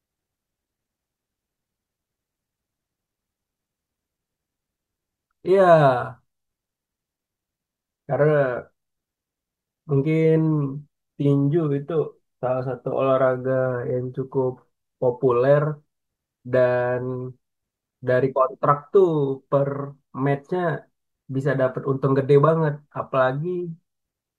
iya, karena mungkin tinju itu salah satu olahraga yang cukup populer dan Dari kontrak tuh per matchnya bisa dapat untung gede banget. Apalagi